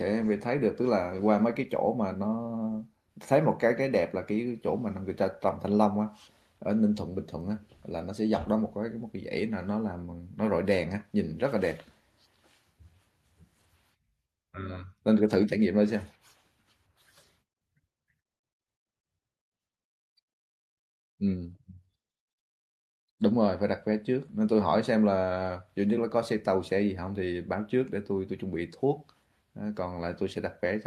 sẽ mới thấy được tức là qua mấy cái chỗ mà nó thấy một cái cái đẹp là cái chỗ mà người ta trồng thanh long á ở Ninh Thuận Bình Thuận á là nó sẽ dọc đó một cái một cái dãy là nó làm nó rọi đèn á nhìn rất là đẹp À, nên cứ thử trải nghiệm đó xem ừ, đúng rồi phải đặt vé trước nên tôi hỏi xem là duy nhất là có xe tàu xe gì không thì báo trước để tôi tôi chuẩn bị thuốc Đó, còn lại tôi sẽ đặt vé